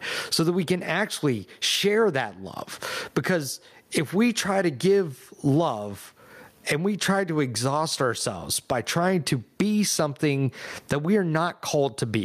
so that we can actually share that love. Because if we try to give love and we try to exhaust ourselves by trying to be something that we are not called to be,